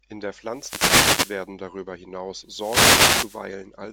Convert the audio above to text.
In der Pflanzenzucht werden darüber hinaus Sorten zuweilen als